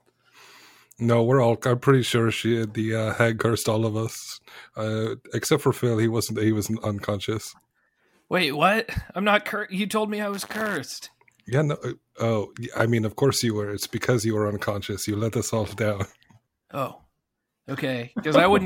No, we're all. I'm pretty sure she, the uh, hag, cursed all of us, uh, except for Phil. He wasn't. He was unconscious. Wait, what? I'm not cursed. You told me I was cursed. Yeah, no. Uh, oh, I mean, of course you were. It's because you were unconscious. You let us all down. Oh, okay. Because I wouldn't